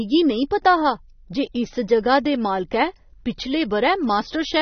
मिगी नेईं पता हा जे इस जगह दे मालकै पिछले ब'रै मास्टरशेफ